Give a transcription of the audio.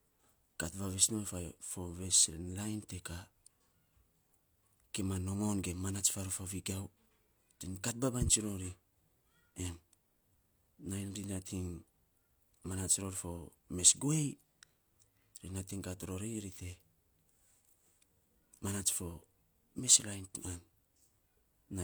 kat vavis non fo ves lain te ka ma nongon ge manaats faarof fo vegiau nating kat babainy tsun rori. Nainy ri nating manaat ror fo mes guei, ri nating kat rori, ri te manaats fo mes